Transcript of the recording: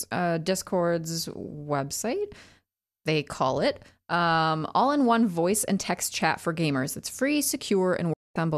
uh, Discord's website. They call it um, all in one voice and text chat for gamers. It's free, secure, and on